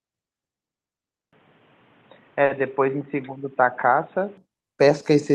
É, depois em segundo tá caça, pesca